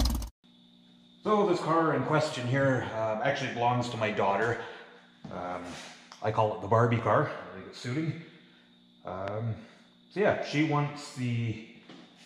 So this car in question here um, actually belongs to my daughter. Um, I call it the Barbie car. I think it's suiting. Um, so yeah, she wants the